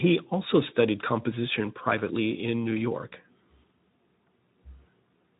He also studied composition privately in New York.